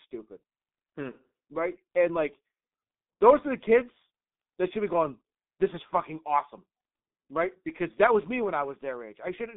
stupid." Hmm. Right? And like those are the kids that should be going, "This is fucking awesome." Right? Because that was me when I was their age. I should